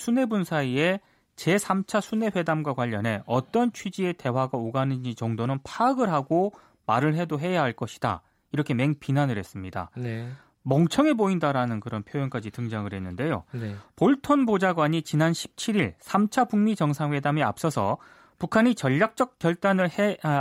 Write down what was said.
수뇌분 사이에 제3차 수뇌회담과 관련해 어떤 취지의 대화가 오가는지 정도는 파악을 하고 말을 해도 해야 할 것이다. 이렇게 맹비난을 했습니다. 네. 멍청해 보인다라는 그런 표현까지 등장을 했는데요. 네. 볼턴 보좌관이 지난 17일 3차 북미 정상회담에 앞서서 북한이 전략적 결단을 해, 아,